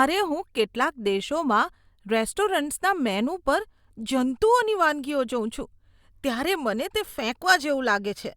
જ્યારે હું કેટલાક દેશોમાં રેસ્ટોરન્ટ્સના મેનૂ પર જંતુઓની વાનગીઓ જોઉં છું, ત્યારે મને તે ફેંકવા જેવું લાગે છે.